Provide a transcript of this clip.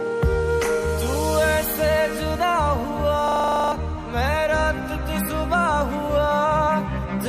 तू ऐसे जुदा हुआ मैं रात सुबह हुआ